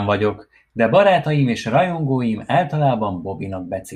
vagyok, de barátaim és rajongóim általában Bobbynak